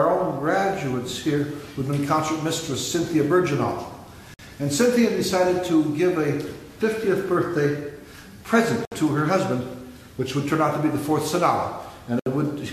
own graduates here, who'd been concert mistress, Cynthia Virginal. And Cynthia decided to give a 50th birthday present to her husband, which would turn out to be the fourth sonata. And it would,